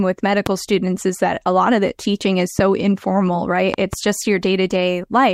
with medical students is that a lot of the teaching is so informal, right? It's just your day to day life